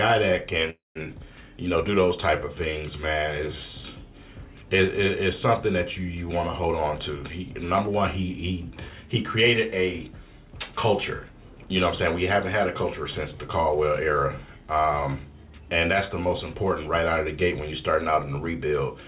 guy that can, you know, do those type of things, man, is is, is something that you, you want to hold on to. He number one, he he he created a culture. You know what I'm saying? We haven't had a culture since the Caldwell era. Um, and that's the most important right out of the gate when you're starting out in the rebuild.